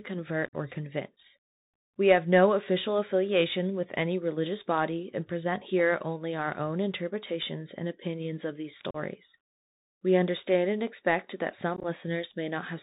convert or convince. We have no official affiliation with any religious body and present here only our own interpretations and opinions of these stories. We understand and expect that some listeners may not have